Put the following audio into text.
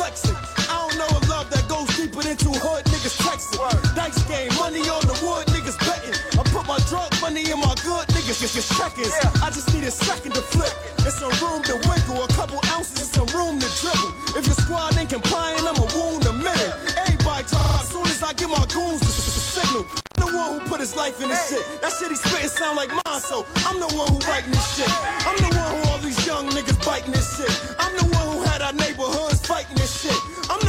flexing. I don't know a love that goes deeper than two hood niggas texting. Dice game, money on the Give my good niggas seconds. Yeah. I just need a second to flip. It's some room to wiggle, a couple ounces, it's some room to dribble. If your squad ain't complying, I'ma wound a minute. Everybody talk soon as I give my goons the signal. one who put his life in this hey. shit. That shit he spittin' sound like mine, so I'm the one who writing this shit. I'm the one who all these young niggas biting this shit. I'm the one who had our neighborhoods fighting this shit. I'm